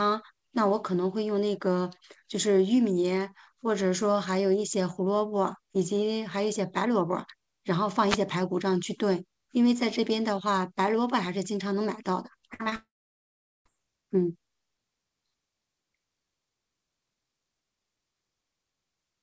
汤，那我可能会用那个就是玉米。或者说还有一些胡萝卜，以及还有一些白萝卜，然后放一些排骨这样去炖。因为在这边的话，白萝卜还是经常能买到的，还是蛮嗯，